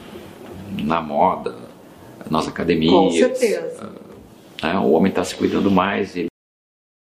na moda, nas academias. Com certeza. Né? O homem está se cuidando mais, ele,